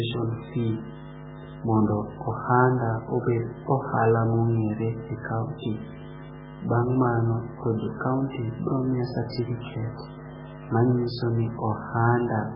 fee mondo ohanda obed ohala mongere e kaunti bang' mano to jo kaunti bromiya certificate manyiso ni ohanda